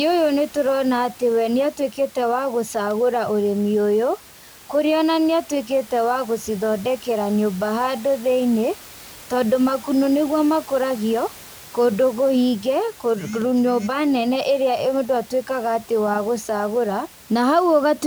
ũyũ nĩtũrona atĩ we nĩatuĩkĩte wa gũcagũra ũrĩmi ũyũ, kũrĩa ona nĩatuĩkĩte wa gũcithondekera nyũmba handũ thĩinĩ, tondũ makunũ nĩguo makũragio, kũndũ gũingĩ, kũndũ nyũmba nene ĩrĩa mũndũ atuĩkaga atĩ wa gũcagũra, na hau ũgatuĩka